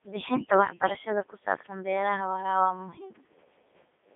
Bixinta waxbarashada ku saabsan beeraha waara waa muhiim.